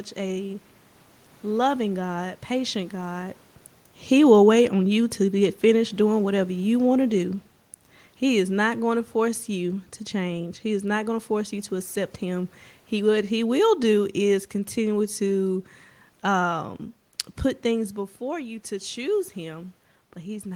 a loving God, patient God, he will wait on you to get finished doing whatever you want to do. He is not going to force you to change. He is not going to force you to accept him. He what he will do is continue to um, put things before you to choose him, but he's